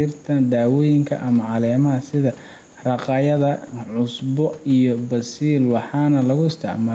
dhirta dawooyinka ama caleemaha sida raqayga, kusbo, iyo basil waxaana loo isticmaalaa